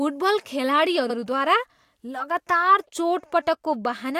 football खेलाडीहरूद्वारा लगातार चोटपटकको बहाना